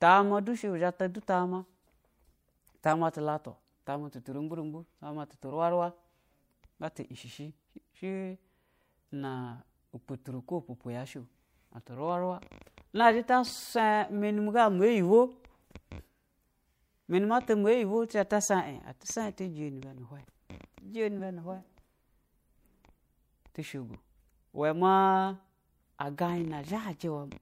Tema du shɛ bɛ za ta du tama, tama tu latu, tama tu tu rogbo rogbo waru wari sata ɛn shi shi ɛna ututuru, ko upu upu ya shɛo tu rawu nazhɛ ta swa mɛni mue mɛ oyibwo, meni ma ta mɛ oyibwo to zha sɛɛn, ɛtɛ sɛ tɛ jiyɛ ne bɛ nɛ hwɛ ɛti jiyɛ nɛ bɛ givɛ, tu shigo iwɛ ma agani nɛ zaji